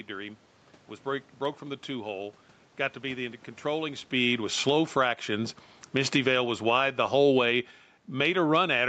Daydream was break, broke from the two hole got to be the controlling speed with slow fractions. Misty Vale was wide the whole way, made a run at